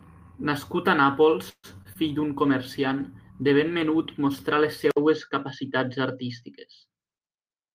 Nascut a Nàpols, fill d'un comerciant, de ben menut mostrà les seues capacitats artístiques.